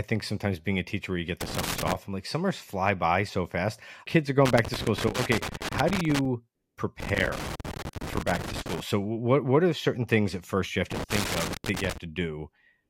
think sometimes being a teacher where you get the summers off, I'm like, summers fly by so fast. Kids are going back to school. So, okay, how do you prepare for back to school? So, what what are certain things at first you have to think of that you have to do